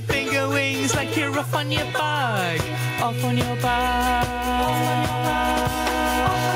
bingo wings like you're off on your bike. Off on your bike.